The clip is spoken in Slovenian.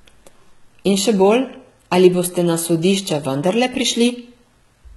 In še bolj, ali boste na sodišče vendarle prišli?